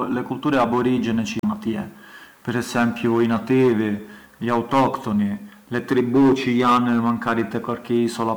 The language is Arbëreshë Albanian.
culture aborigene çë jan atje, per esempiu i nativi, gli autoctoni, le tribù çë jan mankari te qualchi isola